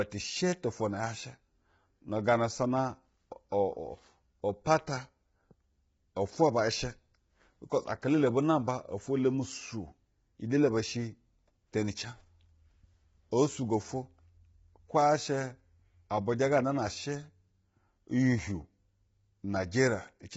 ti shɛ to ofwo na yaa shɛ. Nu gaa na asana u upata ofwo aba i shɛ bikos ofwo elele abu nmaba ofwo lemi suu. Iyi elele ba shɛ teni cɛg oo sugo ofwo kwo yaa shɛ abuja ga naa na shɛ uhiuhɛu najeriya, e ci